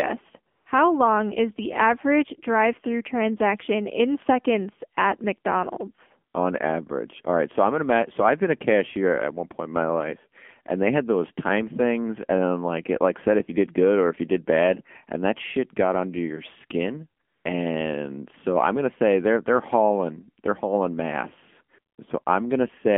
Digest, how long is the average drive through transaction in seconds at McDonald's? On average. All right. So I'm going to, so I've been a cashier at one point in my life, and they had those time things, and then like it like said if you did good or if you did bad, and that shit got under your skin. And so I'm going to say they're, they're hauling, they're hauling mass so I'm going to